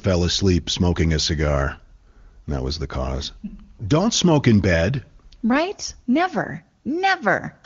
fell asleep smoking a cigar. That was the cause. Don't smoke in bed. Right? Never. Never.